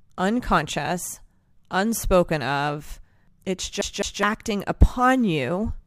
unconscious, unspoken of, it's just acting upon you,